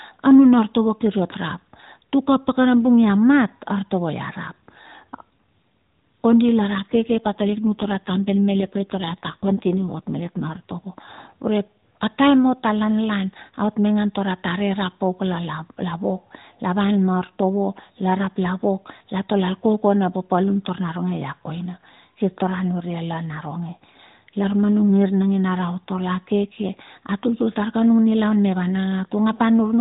Anuna artovo kiriot rap. tuka apakana bung ia mat, artovo ia rap. Kondi lar akeke ap a nuknuk tara ta ben malet pai, tar ia ta kontiniu malet ma artovo. Urep ataem ot a lanlan, aot maingan taur are rap pauk la lavok. Lavan ma artovo, la rap la vok, la tole al kokona papalum tar naronge ia koina. Kirtar anure la naronge, lar ma nung ngir na nginarau tar akeke atultul tar ka nung nilaun me vananatung ap anurnur